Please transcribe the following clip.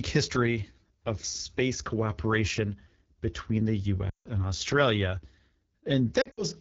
history of space cooperation between the U.S. and Australia, and that goes